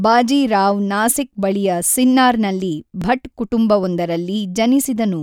ಬಾಜಿ ರಾವ್ ನಾಸಿಕ್ ಬಳಿಯ ಸಿನ್ನಾರ್ ನಲ್ಲಿ ಭಟ್ ಕುಟುಂಬವೊಂದರಲ್ಲಿ ಜನಿಸಿದನು.